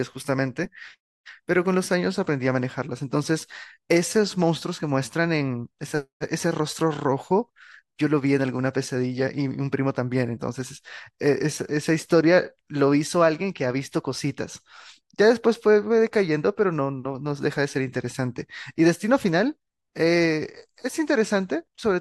justamente pero con los años aprendí a manejarlas. Entonces, esos monstruos que muestran en esa- ese rostro rojo, yo lo vi en alguna pesadilla y un primo también. Entonces, e- es- esa historia lo hizo alguien que ha visto cositas. Ya después fue, fue decayendo, pero no, no nos deja de ser interesante. Y Destino Final eh, es interesante, sobre